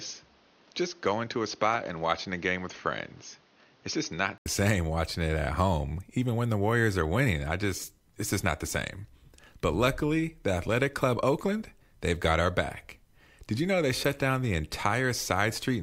Just going to a spot and watching a game with friends. It's just not the same watching it at home. Even when the Warriors are winning, I just, it's just not the same. But luckily, the Athletic Club Oakland, they've got our back. Did you know they shut down the entire side street